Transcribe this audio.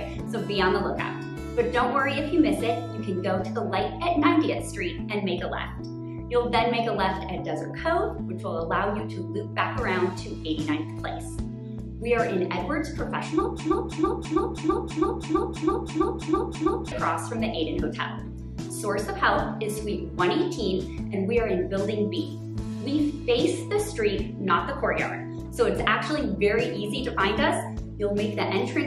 so be on the lookout. But don't worry if you miss it, you can go to the light at 90th Street and make a left. You'll then make a left at Desert Cove, which will allow you to loop back around to 89th Place. We are in Edwards Professional across from the Aiden Hotel. Source of Health is Suite 118, and we are in Building B. We face the street, not the courtyard, so it's actually very easy to find us. You'll make the entrance